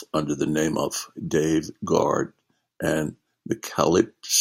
under the name of "Dave Guard and the